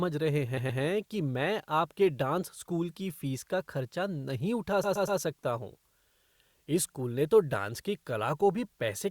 रहे हैं कि मैं आपके डांस स्कूल की फ़ीस का खर्चा नहीं उठा सकता हूँ। इस स्कूल ने तो डांस की कला को भी पैसे